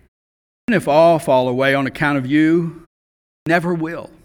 if all fall away on account of you, never will.